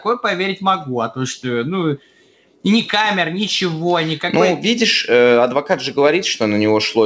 поверить могу, а то, что, ну, и ни камер, ничего, никакой... Ну, видишь, э, адвокат же говорит, что на него шло